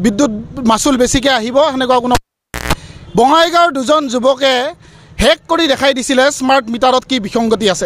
বিদ্যুৎ মাচুল বেছিকৈ আহিব সেনেকুৱা কোনো বঙাইগাঁৱৰ দুজন যুৱকে হেক কৰি দেখাই দিছিলে স্মাৰ্ট মিটাৰত কি বিসংগতি আছে